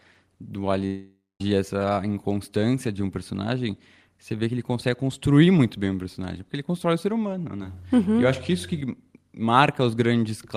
dualidade, essa inconstância de um personagem, você vê que ele consegue construir muito bem um personagem, porque ele constrói o ser humano, né? Uhum. E eu acho que isso que marca os grandes